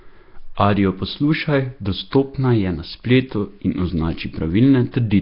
Arijo poslušaj, dostopna je na spletu, in označi pravilne